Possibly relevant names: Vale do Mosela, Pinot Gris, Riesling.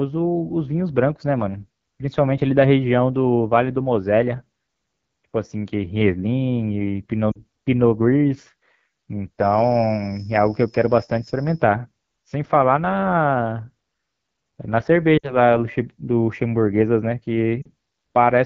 os vinhos brancos, né, mano? Principalmente ali da região do Vale do Mosela. tipo assim, que Riesling e Pinot, Pinot Gris. Então, é algo que eu quero bastante experimentar. Sem falar na, na cerveja lá luxe- luxemburguesas, né? Que parecem